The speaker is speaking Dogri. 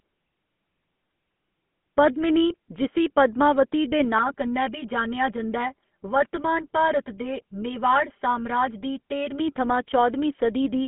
पद्‌मिनी, जिस्सी पद्‌मावती दे नांऽ कन्नै बी जान्नेआ जंदा ऐ, वर्तमान भारत दे मेवाड़ सामराज दी तेह्‌रमीं थमां चौदमीं सदी दी